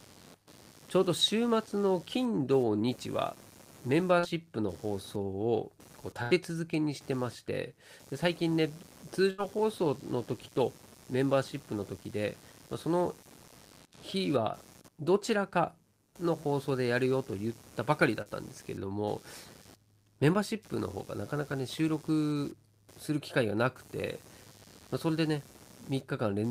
ちょうど週末の金土日はメンバーシップの放送をこう立て続けにしてましてで最近ね通常放送の時とメンバーシップの時でその日はどちらかの放送でやるよと言ったばかりだったんですけれどもメンバーシップの方がなかなかね収録する機会がなくて、まあ、それでね3日間連